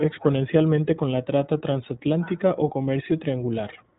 exponencialmente con la trata transatlántica o comercio triangular.